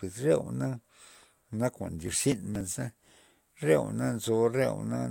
per re jwa'na nak jwa'n nlir zynmen za re jwa'na nzo re jwa'na